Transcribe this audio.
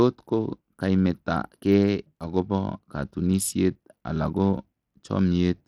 Tot ko kaimeta kee akobo katunisiet ala ko chomiet